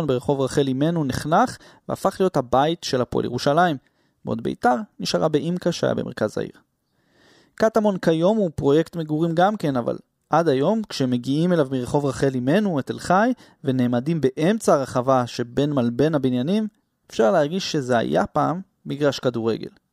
ברחוב רחל אימנו נחנך והפך להיות הבית של הפועל ירושלים, בעוד ביתר נשארה באימקה שהיה במרכז העיר. קטמון כיום הוא פרויקט מגורים גם כן, אבל עד היום כשמגיעים אליו מרחוב רחל אימנו, את תל חי, ונעמדים באמצע הרחבה שבין מלבן הבניינים, אפשר להרגיש שזה היה פעם מגרש כדורגל.